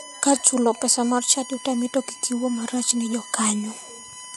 Ka chulo pesa mar chadi otami to kik iwuo marach ne jokanyo.